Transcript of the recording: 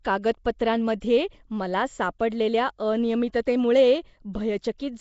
कागदपत्रांमध्ये मला सापडलेल्या अनियमिततेमुळे भयचकित